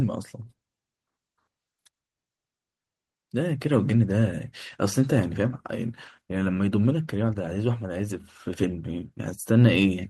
سينما اصلا ده كده والجن ده اصل انت يعني فاهم يعني, يعني لما يضم لك كريم عبد العزيز واحمد عز في فيلم يعني هتستنى ايه يعني